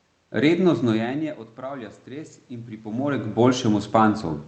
Redno znojenje odpravlja stres in pripomore k boljšemu spancu.